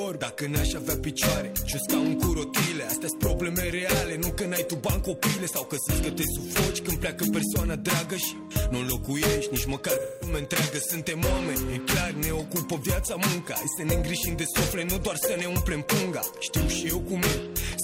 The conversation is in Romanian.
ori Dacă n-aș avea picioare și un scaun cu rotile Astea sunt probleme reale Nu că n-ai tu bani copile Sau că simți că te sufoci când pleacă persoana dragă Și nu locuiești nici măcar întreagă Suntem oameni, e clar, ne ocupă viața munca Hai să ne îngrișim de suflet, nu doar să ne umplem punga Știu și eu cum e